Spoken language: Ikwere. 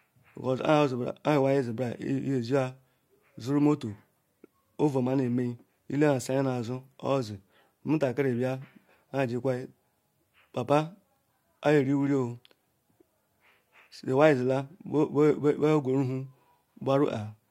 But kpo ozi nbram kpe ewia zinbram iyejiha suru motor, ovuoma ne mei, ilehechi enya nu azu ozi, omutakiri bia ne gikwaru papa anyi yeri wuri sunu ewia zilan be yekwuru ihu gbarukpaa